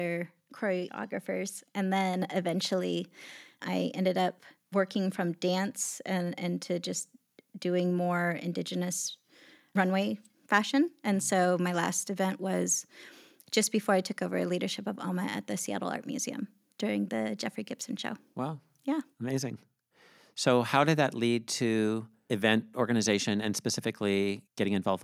other choreographers and then eventually i ended up working from dance and, into just doing more indigenous runway fashion and so my last event was just before I took over leadership of Alma at the Seattle Art Museum during the Jeffrey Gibson show. Wow. Yeah. Amazing. So, how did that lead to event organization and specifically getting involved